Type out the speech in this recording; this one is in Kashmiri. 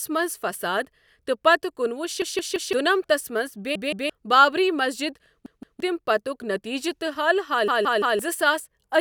منز فصاد تہٕ پتھٕ کُنوُہ شیتھ دُنممتھس منز بیٚیہِ بابری مسجِد مُنحدِم پتک نتیجہِ تہٕ حال حالیہزٕ ساس